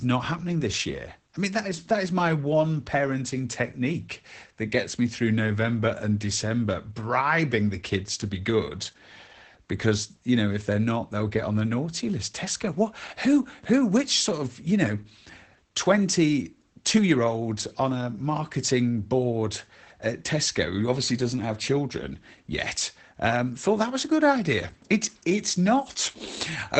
not happening this year. I mean, that is that is my one parenting technique that gets me through November and December, bribing the kids to be good. Because, you know, if they're not, they'll get on the naughty list. Tesco, what who who which sort of, you know, 22 year old on a marketing board at Tesco who obviously doesn't have children yet um, thought that was a good idea. It, it's not.